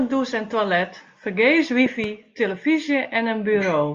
dûs en toilet, fergees wifi, tillefyzje en in buro.